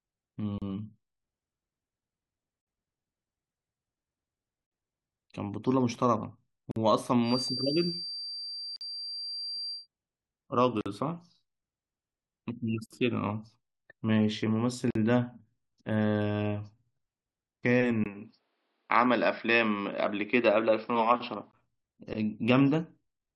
مم. كان بطولة مشتركة هو أصلا ممثل راجل راجل صح؟ مش ممثلة اه ماشي الممثل ده آه كان عمل أفلام قبل كده قبل 2010 آه، جامدة